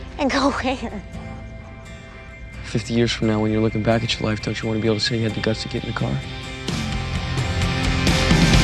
And go where? 50 years from now, when you're looking back at your life, don't you want to be able to say you had the guts to get in the car?